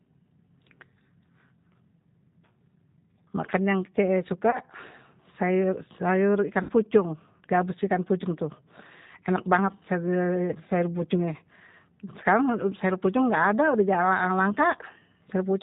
Makan yang kite suka, sayur ikan pucung, gabus ikan pucung itu. Enak banget sayur pucungnya. Sekarang sayur pucung nggak ada, udah jalan langka. Sayur pucung,